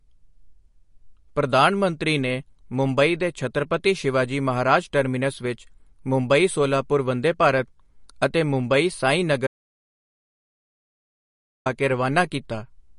ਪ੍ਰਧਾਨ ਮੰਤਰੀ ਨੇ ਮੁੰਬਈ ਦੇ ਛੱਤਰਪਤੀ ਸ਼ਿਵਾਜੀ ਮਹਾਰਾਜ ਟਰਮਿਨਸ ਵਿੱਚ ਮੁੰਬਈ ਸੋਲਾਪੁਰ ਵੰਦੇ ਭਾਰਤ ਅਤੇ ਮੁੰਬਈ ਸਾਈਂਨਗਰ ਕੇ ਰਵਾਨਾ ਕੀਤਾ